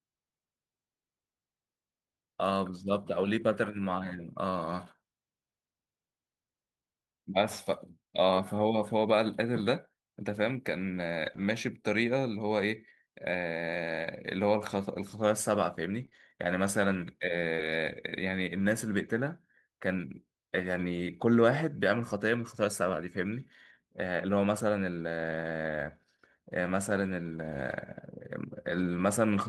اه بالظبط او ليه باترن معين اه آه. بس ف... اه فهو فهو بقى القاتل ده انت فاهم كان آه، ماشي بطريقه اللي هو ايه آه اللي هو الخط... الخطايا السبعه فاهمني يعني مثلا آه يعني الناس اللي بيقتلها كان يعني كل واحد بيعمل خطيه من الخطايا السبعه دي فاهمني آه اللي هو مثلا ال آه، آه، مثلا ال آه، ال- مثلا من الخطايا